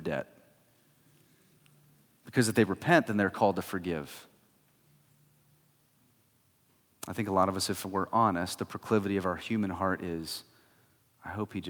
debt. Because if they repent, then they're called to forgive. I think a lot of us, if we're honest, the proclivity of our human heart is I hope he